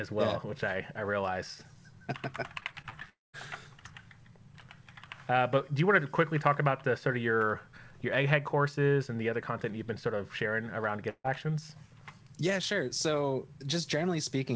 as well, yeah. which I I realize. uh, but do you want to quickly talk about the sort of your your egghead courses and the other content you've been sort of sharing around GitHub Actions? Yeah, sure. So, just generally speaking,